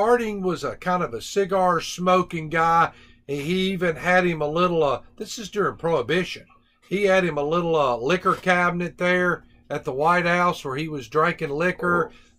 Harding was a kind of a cigar smoking guy. He even had him a little, uh, this is during Prohibition. He had him a little uh, liquor cabinet there at the White House where he was drinking liquor. Oh.